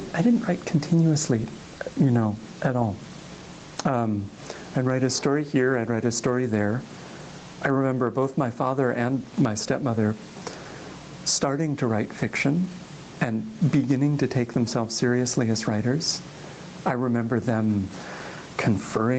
I didn't write continuously, you know, at all. Um, I'd write a story here. I'd write a story there. I remember both my father and my stepmother starting to write fiction and beginning to take themselves seriously as writers. I remember them conferring